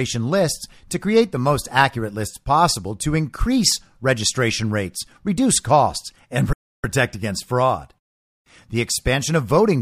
lists to create the most accurate lists possible to increase registration rates, reduce costs, and protect against fraud. The expansion of voting